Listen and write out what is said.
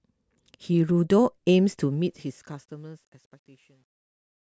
Hirudoid aims to meet his customers' expectations